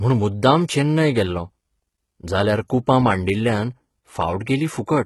म्हूण मुद्दाम चेन्नय गेल्लों, जाल्यार कुपां मांडिल्ल्यान फावट गेली फुकट!